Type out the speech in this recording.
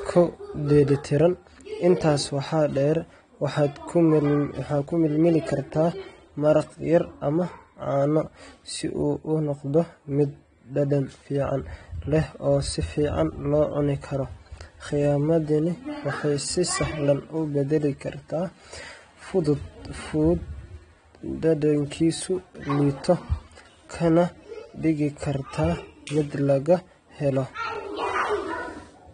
isku deli tiran, intas waxaa der waxaa kumil mili kartaa maraq yar ama cano si u unoqdo mid dadan fican leh oo sifican lo cuni kara, qiyamadani waxee badali kartaa fuud dadankisu lito kana digi karto mid laga helo.